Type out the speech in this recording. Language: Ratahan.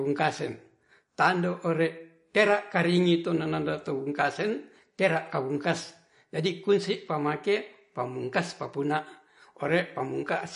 wungkasen tando ore tera karingi tonanada tou kasen tera kaukas jadi kunsi pamake pamumkas papuna ore pamungkas